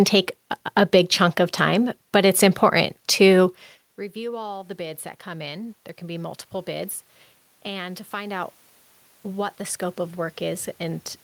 take a big chunk of time, but it's important to review all the bids that come in. There can be multiple bids and to find out what the scope of work is and